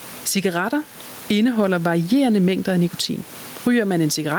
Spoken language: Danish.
Cigaretter indeholder varierende mængder af nikotin. Ryger man en cigaret,